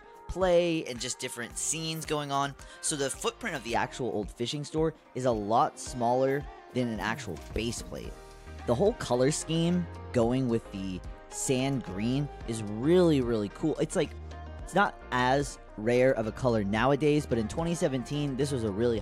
play and just different scenes going on. So the footprint of the actual old fishing store is a lot smaller than an actual base plate. The whole color scheme going with the sand green is really, really cool. It's like, it's not as rare of a color nowadays, but in 2017, this was a really